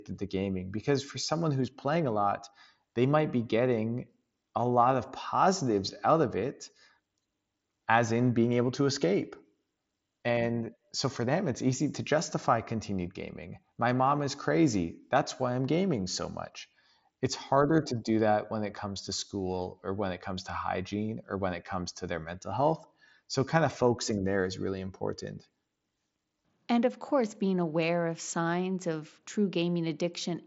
to gaming. Because for someone who's playing a lot, they might be getting a lot of positives out of it, as in being able to escape. And so for them, it's easy to justify continued gaming. My mom is crazy. That's why I'm gaming so much. It's harder to do that when it comes to school or when it comes to hygiene or when it comes to their mental health. So, kind of focusing there is really important. And of course, being aware of signs of true gaming addiction